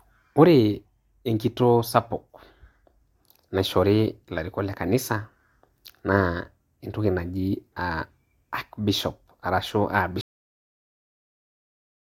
Ore enkitoo sapuk naishori ilarikok le kanisa naa entoki naji aa arch Bishop ashuu